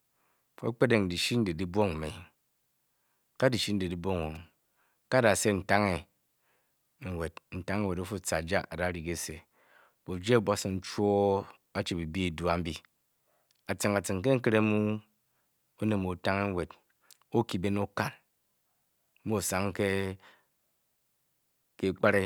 o-kpet ng o-fu, dyishi ndyi dyi-bwo me. a o-daset ntange o-fu, dyishi ndyi dyi-bwo me o-fu nya, ca a-ja a-dere ke kyise buje bwosing chwoo ba-du dgizang eduu an dyi aciring aciring ke nkere onet mu o-tange o-kaye kambe okan mu oo-sang ke kii kpare